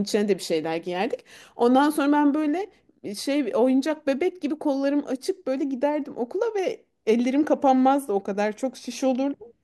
içine de bir şeyler giyerdik. Ondan sonra ben böyle e, şey oyuncak bebek gibi kollarım açık böyle giderdim okula ve ellerim kapanmazdı o kadar çok şiş olurdu.